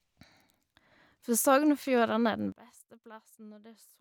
For Sogn og Fjordane er den beste plassen når det er